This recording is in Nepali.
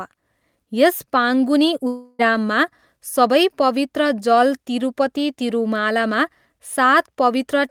यस पाङ्गुनी उथिराममा सबै पवित्र जल तिरूपति तिरुमालामा सात पवित्र